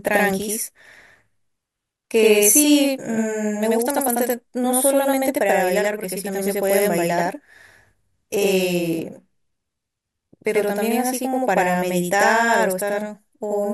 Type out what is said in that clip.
tranquis, que sí, mm, me gustan bastante, no solamente para bailar, porque sí, también se pueden bailar, eh, pero también así como para meditar o estar, o